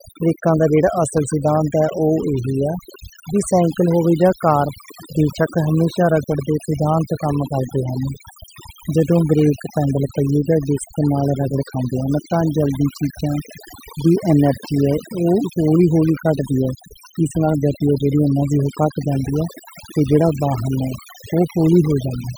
Brake pedal, پہیے، جڑے ڈسک نال رگڑ کھان دے ہاں۔ تاں جلدی چیزاں دی انرجی اوہ ہولی ہولی کٹ دی ہے، اس نال گتی جڑی انہاں دی اوہ کٹ جاندی ہے، تے جڑا واہن ہے، اوہ ہولی ہو جاندے